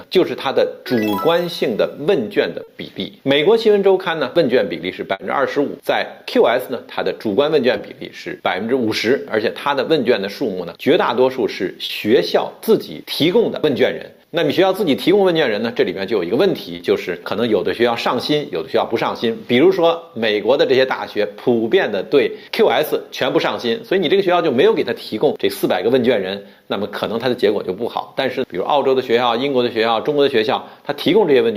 就是它的主观性的问卷的比例。美国新闻周刊呢，问卷比例是百分之二十五，在 QS 呢，它的主观问卷比例是百分之五十，而且它的问卷的数目呢，绝大多数是学校自己提供的问卷人。那你学校自己提供问卷人呢？这里面就有一个问题，就是可能有的学校上心，有的学校不上心。比如说美国的这些大学，普遍的对 QS 全不上心，所以你这个学校就没有给他提供这四百个问卷人，那么可能他的结果就不好。但是比如澳洲的学校、英国的学校、中国的学校，他提供这些问